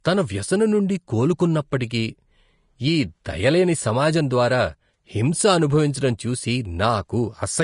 తన వ్యసనం నుండి కోలుకున్నప్పటికీ, ఈ దయలేని సమాజం ద్వారా హింస అనుభవించడం చూసి నాకు